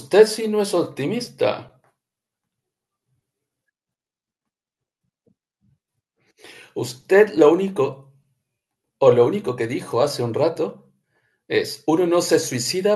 Usted sí no es optimista. Usted lo único, o lo único que dijo hace un rato, es, uno no se suicida